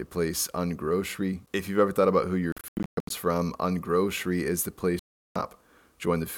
marketplace Ungrocery. If you've ever thought about who your food comes from, Ungrocery is the place shop. Join the